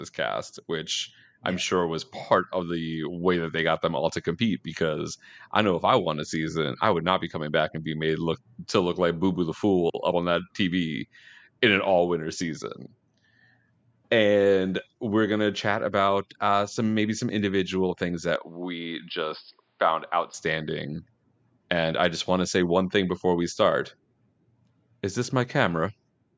this cast, which I'm sure was part of the way that they got them all to compete. Because I know if I won a season, I would not be coming back and be made look to look like Boo Boo the Fool up on that TV in an all winter season and we're gonna chat about uh, some maybe some individual things that we just found outstanding. And I just want to say one thing before we start: Is this my camera?